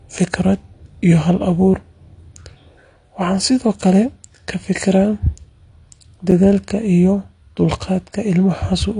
fikrad, iyo hal-abuur. Waxaan sidoo kale ka fikiraa dadaalka iyo dulqaadka ilmahaasi